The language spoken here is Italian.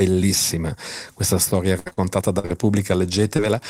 bellissima, questa storia raccontata da Repubblica, leggetevela.